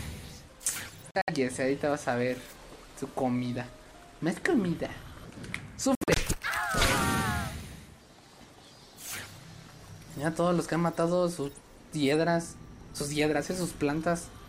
Cállese, te vas a ver Tu comida. es comida. ¡Sufre! Ya todos los que han matado su hiedras, sus hiedras y sus plantas.